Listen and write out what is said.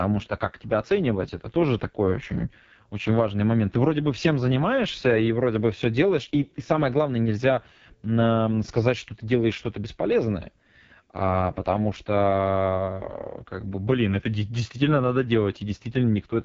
потому что как тебя оценивать, это тоже такой очень, очень важный момент. Ты вроде бы всем занимаешься, и вроде бы все делаешь, и, и самое главное, нельзя э, сказать, что ты делаешь что-то бесполезное а, потому что, как бы, блин, это действительно надо делать, и действительно никто этого